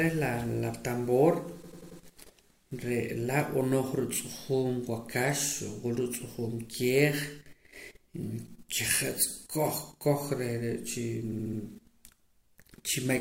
reh laa la tambor re' laa b'anooj ruu' tz'ujuum waakax o ruu' tz'ujuum keej kijatz' koj koj reh re' chii chimek'